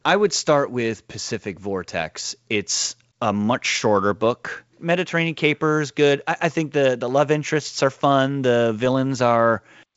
I would start with Pacific Vortex. It's a much shorter book. Mediterranean Caper is good. I, I think the the love interests are fun. The villains are